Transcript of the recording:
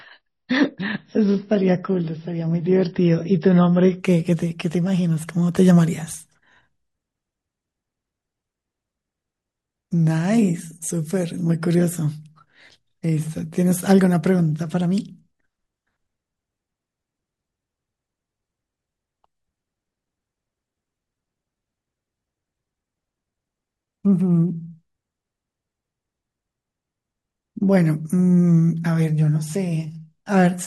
Eso estaría cool, estaría muy divertido. ¿Y tu nombre? ¿Qué, qué te, qué te imaginas? ¿Cómo te llamarías? Nice, súper, muy curioso. Listo. ¿Tienes alguna pregunta para mí? Ujú. Bueno, mm, a ver, yo no sé. A ver, s-